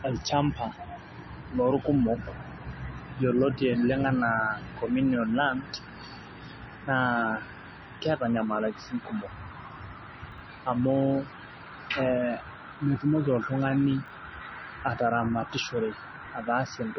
olchampa loorkumok yioloti oleng anaa cominion land naa keeta nyamalitin kumok. amu metumoki oltungani atatamatishore